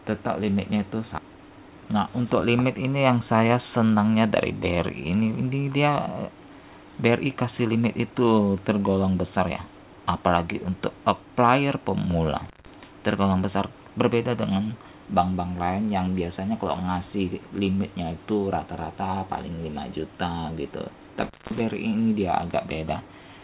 tetap limitnya itu satu nah untuk limit ini yang saya senangnya dari BRI ini ini dia BRI kasih limit itu tergolong besar ya apalagi untuk applier pemula tergolong besar berbeda dengan bank-bank lain yang biasanya kalau ngasih limitnya itu rata-rata paling 5 juta gitu BRI ini dia agak beda